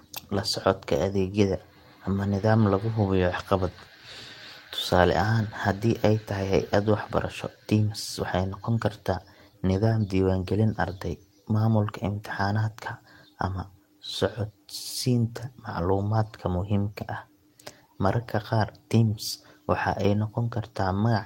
la socodka adeegyada, ama nidaam lagu hubiyo waxqabad. Tusaale ahaan, haddii ay tahay hay’ad waxbarasho, TIMS waxay noqon kartaa nidaam diiwaangelin arday, maamulka imtixaanaadka, ama socodsiinta macluumaadka muhiimka ah. Mararka qaar, TIMS waxa ay noqon kartaa magac